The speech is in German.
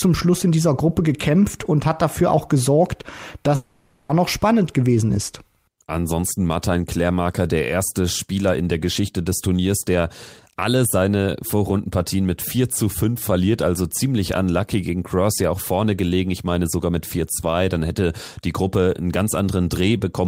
zum Schluss in dieser Gruppe gekämpft und hat dafür auch gesorgt, dass noch spannend gewesen ist. Ansonsten Martin Klärmarker, der erste Spieler in der Geschichte des Turniers, der alle seine Vorrundenpartien mit 4 zu 5 verliert, also ziemlich unlucky gegen Cross, ja auch vorne gelegen, ich meine sogar mit 4-2, dann hätte die Gruppe einen ganz anderen Dreh bekommen